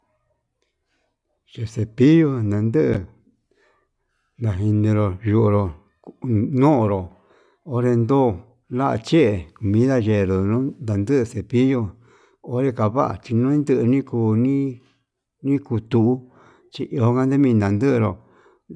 Ye'e cepillo nanduu najinero yonró, uun nonró onrenduu na'a che comida yenruu nun ndanduu de cepillo onré kavachi nui tuni kunii nikutu chioninga nunan ndero,